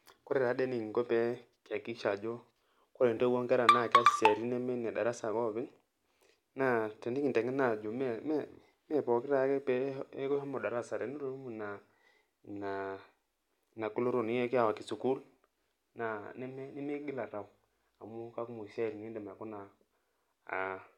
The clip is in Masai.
Kore tadi enikinko pee keakikisha ajo, ore intoiwuo onkera na kees isiaitin nemene darasa ake openy, naa tenikinteng'ena ajo mepooki taake peeku ishomo darasa tenitu imu ina goloto nikiyawaki sukuul, naa nimikigila tao. Amu kakumok isiaitin nidim aikuna